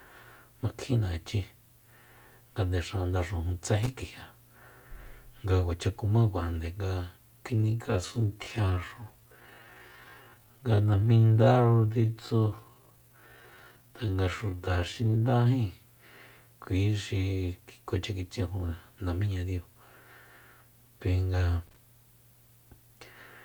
makjinna ichí nga nde ndaxujun tséjí kiji'an nga kuacha kumakuajande nga kinik'asuntjiaxu nga najmí ndáxu tjitsu tanga xuta xi ndajin kui xi kuacha kitsijun namiña diu kuinga